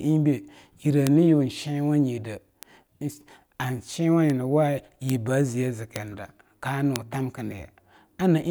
bii eingbe yire niyung shenwanyide hanshenwanye wii yibbe ziye zikirni da ka nu thamka nayeah aa na